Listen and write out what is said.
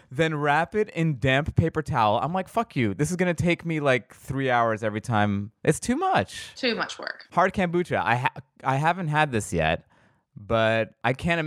then wrap it in damp paper towel. I'm like, fuck you. This is gonna take me like three hours every time. It's too much. Too much work. Hard kombucha. I ha- I haven't had this yet but I can't